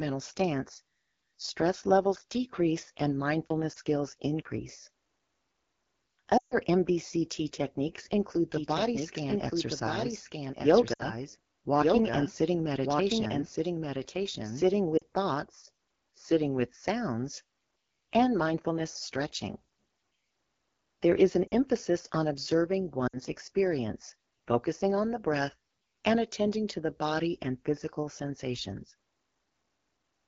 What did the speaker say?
stance, stress levels decrease and mindfulness skills increase. Other MBCT techniques include the body scan exercise, yoga, walking and sitting meditations, sitting with thoughts, sitting with sounds, and mindfulness stretching. There is an emphasis on observing one's experience, focusing on the breath, and attending to the body and physical sensations.